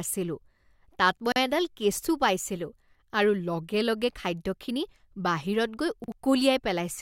আছিলোঁ, তাত মই এডাল কেঁচু পাইছিলোঁ আৰু লগে লগে খাদ্যখিনি বাহিৰত গৈ উকলিয়াই পেলাইছিলোঁ।